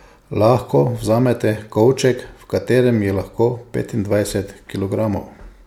Lahko vzamete kovček, v katerem je lahko petindvajset kilogramov!